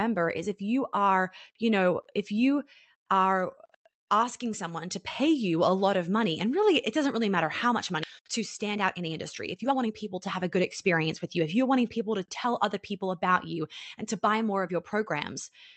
remember is if you are, you know, if you are asking someone to pay you a lot of money, and really it doesn't really matter how much money, to stand out in the industry, if you are wanting people to have a good experience with you, if you're wanting people to tell other people about you and to buy more of your programs,